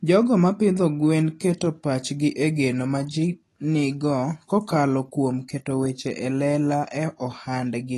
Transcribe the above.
jogo ma pidho gwen keto pachgi e geno ma ji nigo kokalo kuom keto weche e lela e ohandgi.